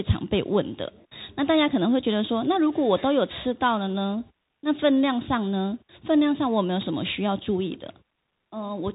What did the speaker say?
常被问的。那大家可能会觉得说，那如果我都有吃到了呢？那分量上呢？分量上我有没有什么需要注意的？嗯，我